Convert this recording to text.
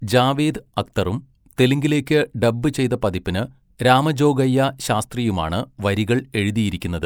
ജാവേദ് അക്തറും തെലുങ്കിലേക്ക് ഡബ്ബ് ചെയ്ത പതിപ്പിന് രാമജോഗയ്യ ശാസ്ത്രിയുമാണ് വരികൾ എഴുതിയിരിക്കുന്നത്.